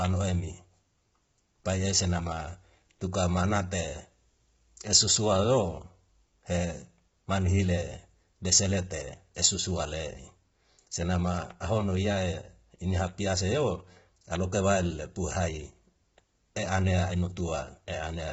han oimi payese nama tuka mana te esusua lo man hile deselep te esusua le. Senama aho nia ini hapiyasa yowo aloka wae lepu hai e'anea eno tua e'anea